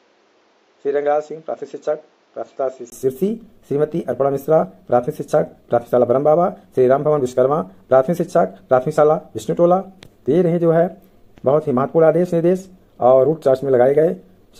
श्री रंगराज सिंह प्राथमिक शिक्षक प्राथमिकता श्री सिरसी श्रीमती अर्पणा मिश्रा प्राथमिक शिक्षक प्राथमिक शाला ब्रह्म बाबा श्री राम भवन विश्वकर्मा प्राथमिक शिक्षक प्राथमिक शाला विष्णु टोला तो ये रहे जो है बहुत ही महत्वपूर्ण आदेश निर्देश और रूट चार्ज में लगाए गए